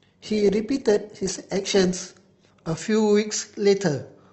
he repeated his actions a few weeks later